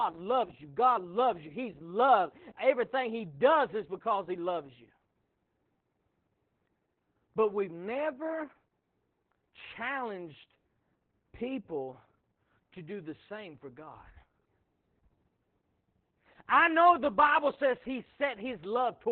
loves you. God loves you. He's love. Everything He does is because He loves you. But we've never challenged people to do the same for God. I know the Bible says He set His love